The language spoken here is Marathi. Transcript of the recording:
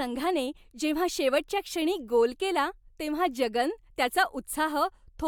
संघाने जेव्हा शेवटच्या क्षणी गोल केला तेव्हा जगन त्याचा उत्साह